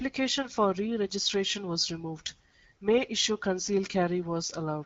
Application for re-registration was removed, May issue concealed carry was allowed.